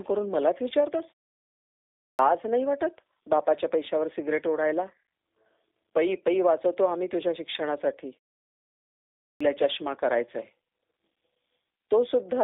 करून मलाच विचारतोस लाज नाही वाटत बापाच्या पैशावर सिगरेट ओढायला पई पई वाचवतो आम्ही तुझ्या शिक्षणासाठी आईला चष्मा करायचा आहे तो सुद्धा